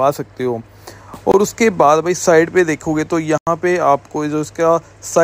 सकते हो और उसके बाद भाई साइड पे देखोगे तो यहाँ पे आपको जो इसका